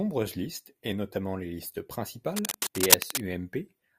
nombreuses listes, et notamment les listes principales (PS, UMP),